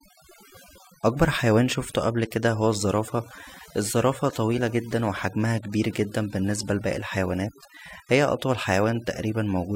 اكبر حيوان شوفته قبل كدا هو الزرافه الزرافه طويله جدا وحجمها كبير جدا بالنسبه لباقى الحيوانات هى اطول حيوان تقريبا موجود